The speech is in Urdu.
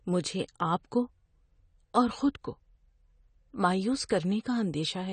مجھے آپ کو اور خود کو مایوس کرنے کا اندیشہ